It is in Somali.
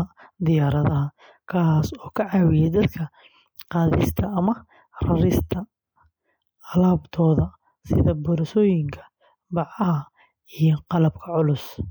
diyaaradaha, kaas oo ka caawiya dadka qaadista ama rarista alaabtooda sida boorsooyinka, bacaha, iyo qalabka culus.